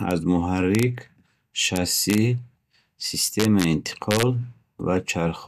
аз муҳаррик, шасси, системаи интиқол ва чархҳо